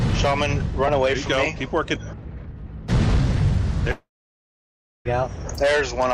Shaman, run away from go. me. Keep working. There out. There's one